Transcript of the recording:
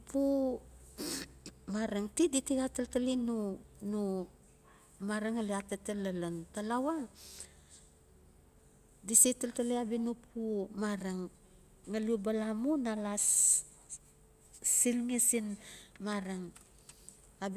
pu mareng, ti diti xa taltali no no mareng ngali atalel lalan, talawa di se taltali abia no pu mareng ngali uba la mu una la s-silxi sin marang abia